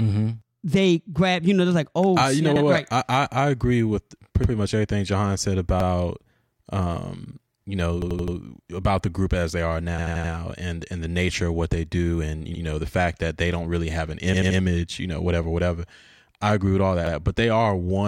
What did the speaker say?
mm-hmm they grab, you know, they're like, oh, uh, you know what? Right. I, I, I agree with pretty much everything Jahan said about, um, you know, about the group as they are now and, and the nature of what they do and, you know, the fact that they don't really have an image, you know, whatever, whatever. I agree with all that, but they are one